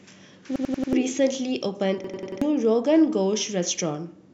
Wendy recently opened a new Rogan Josh restaurant